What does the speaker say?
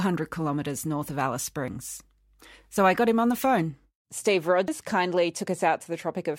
400 kilometres north of Alice Springs. So I got him on the phone. Steve Rogers kindly took us out to the Tropic of